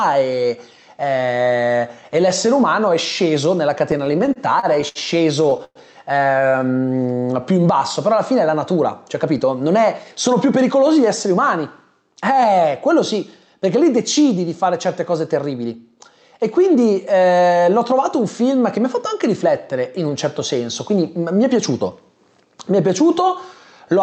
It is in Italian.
e, eh, e l'essere umano è sceso nella catena alimentare, è sceso ehm, più in basso, però alla fine è la natura, cioè capito? È, sono più pericolosi gli esseri umani eh, quello sì, perché lì decidi di fare certe cose terribili. E quindi eh, l'ho trovato un film che mi ha fatto anche riflettere in un certo senso, quindi m- mi è piaciuto. Mi è piaciuto, l'ho